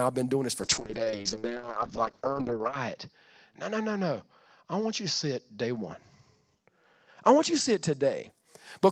I've been doing this for 20 days and now I've like earned a right. No, no, no, no. I want you to see it day one. I want you to see it today.